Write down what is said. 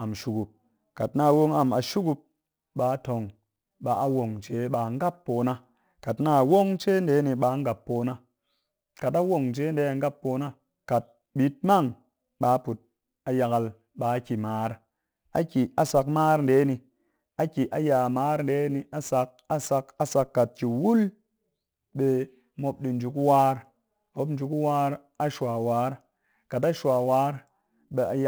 am shukup, kat na wong am shukup, a shukup a tong ɓa a wong cee ɓe ngap po na, kat na wong cee ndee ni ɓa ngap po na, kat a wong cee ndee ni a ngap pona kat ɓit mang a put a yakal a ki mar, a ki a sak mar ndee ni, a ki a ya mar ndee ni, a sak a sak a sak, kat ki wul ɓe mop ɗi nji ku war, mop nji ku war a shu war, kat a shwa war, ɓe a